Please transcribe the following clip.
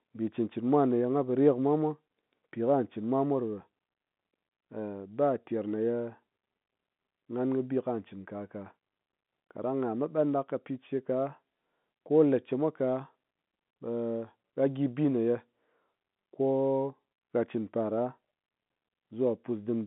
mbi chɨn chɨn ko ye ngha po re kimwa mwa pi ka'a chinmwa mwa ɗoɗa, ba ter ma ye nghan kɨ bi ka'a chinka ka kaɗang ngha mat ɓang ɗak ki pi che ka ko la̱chemwa ka ɓe ha gyi me ye ko ha chin parɗa zuwa pus dim